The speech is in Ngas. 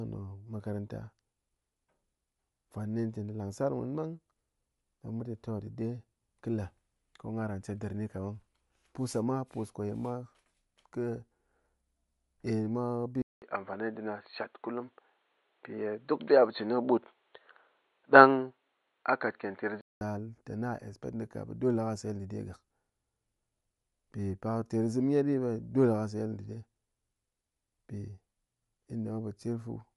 ɓe makaranta, fwan nen che po lang sar mun ɓang ɓe mun te to dɨɗe kɨ le ko gha ra cheɗɨr ni ka ɓang, pus ɗa mwa pus ko ye mwa kɨ eh mwa kɨ bi amfane dɨna shat kulum mpi ye duk bi ye ghá po chin kɨni kɨɓut ɗang a kat ken ter kɨzém ná tɨna expect kɨnika ɓe dole ko gha se yil dɨɗe gak, mpi pak ter kɨzém nyit ɓe, dole ko ghá se yil dɨde mpi yada ghan po chen fu